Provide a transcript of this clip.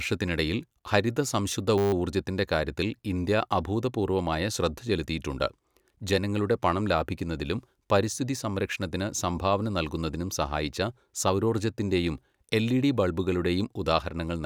വർഷത്തിനിടയിൽ, ഹരിത സംശുദ്ധ ഊർജത്തിന്റെ കാര്യത്തിൽ ഇന്ത്യ അഭൂതപൂർവമായ ശ്രദ്ധ ചെലുത്തിയിട്ടുണ്ട്. ജനങ്ങളുടെ പണം ലാഭിക്കുന്നതിലും പരിസ്ഥിതി സംരക്ഷണത്തിന് സംഭാവന നൽകുന്നതിനും സഹായിച്ച സൗരോർജത്തിന്റെയും എൽഇഡി ബൾബുകളുടെയും ഉദാഹരണങ്ങൾ